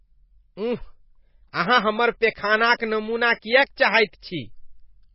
उंह, अहाँ हमर पेखानाक नमूना किएक चाहैत छी?